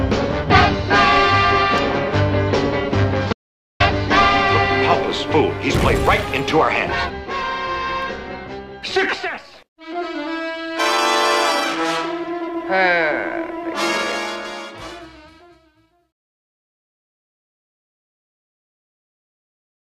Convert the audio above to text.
fool. He's played right into our hands. Success! Perfect.